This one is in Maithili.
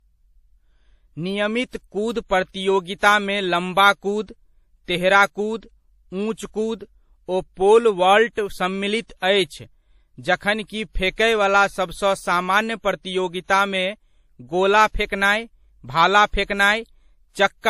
नियमित कूद प्रतियोगितामे लम्बा कूद, तेहरा कूद, ऊँच कूद ओ पोल वॉल्ट सम्मिलित अछि जखन कि फेकयवला सबसँ सामान्य प्रतियोगितामे गोला फेकनाइ, भाला फेकनाइ, चक्का